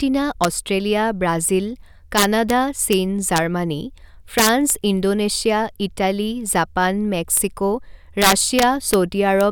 Australia, Brazil, Canada, চীন, Germany, France, Indonesia, Italy, Japan, Mexico, Russia, Saudi আৰব,